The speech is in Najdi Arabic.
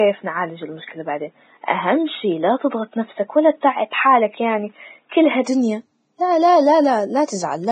كيف نعالج المشكلة بعدين, أهم شي لا تضغط نفسك, ولا تتعب حالك يعني, كلها دنيا, لا لا لا لا لا تزعل, لا